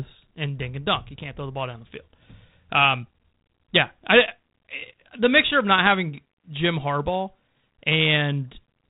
does and dink and dunk. He can't throw the ball down the field. Um, yeah, I, the mixture of not having Jim Harbaugh and